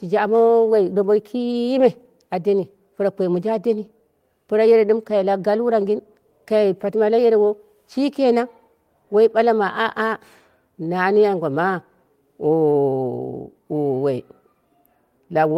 shiji ame loɓokki kime a deni pɨrakoi monji a deni. Pɨra yero ɗɨm kai lab galurangin kai patimal la yero wo shi kenan woi ɓalama a a nan ai ngwa ma oh oh woi lab